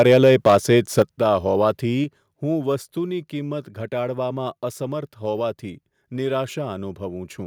કાર્યાલય પાસે જ સત્તા હોવાથી હું વસ્તુની કિંમત ઘટાડવામાં અસમર્થ હોવાથી નિરાશા અનુભવું છું.